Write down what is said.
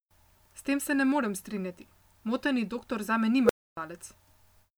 S tem se ne morem strinjati, moteni doktor zame ni maščevalec.